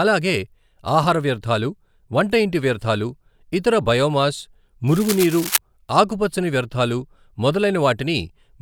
అలాగే ఆహార వ్యర్థాలు వంటఇంటి వ్యర్థాలు ఇతర బయోమాస్ మురుగునీరు ఆకుపచ్చని వ్యర్థాలు మొదలైన వాటిని